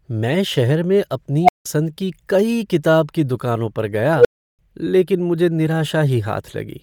मैं शहर में अपनी पसंद की कई किताब की दुकानों पर गया लेकिन मुझे निराशा ही हाथ लगी।